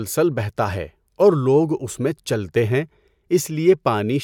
بہتا ہے اور لوگ اس میں چلتے ہیں اس لیے پانی